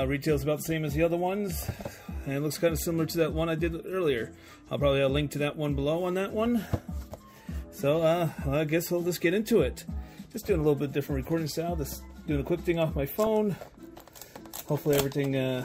retails about the same as the other ones. And looks kind of similar to that one I did earlier. I'll probably have a link to that one below on that one. So uh, I guess we'll just get into it. Just doing a little bit different recording style. Just doing a quick thing off my phone. Hopefully everything uh,